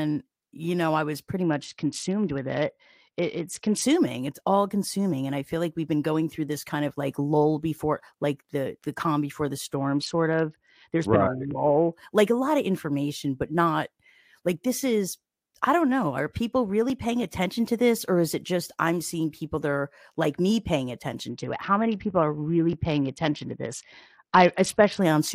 you know, I was pretty much consumed with it it's consuming it's all consuming and i feel like we've been going through this kind of like lull before like the the calm before the storm sort of there's right. been a lull, like a lot of information, but not like this is I don't know. Are people really paying attention to this, or is it just I'm seeing people that are like me paying attention to it? How many people are really paying attention to this? I especially on